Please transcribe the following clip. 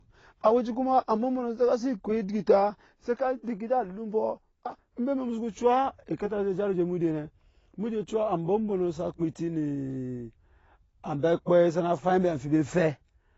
aweci kuma ambɔnbɔnɔ saka si ko egyɛta saka deki alumɔ a embabai emuso guwa ekatarai se ze jara ojee emu dei emu te cuwa ambonbo sa kpaa eti ne ambe akpei sa na fai embi amfibi fee